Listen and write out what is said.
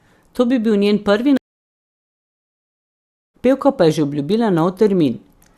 To bi bil njen prvi pevka pa je že obljubila nov termin.